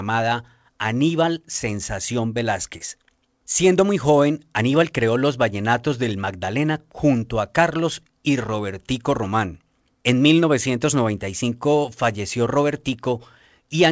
llamada Aníbal Sensación Velázquez. Siendo muy joven, Aníbal creó los vallenatos del Magdalena junto a Carlos y Robertico Román. En 1995 falleció Robertico y